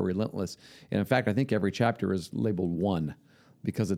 relentless and in fact i think every chapter is labeled one because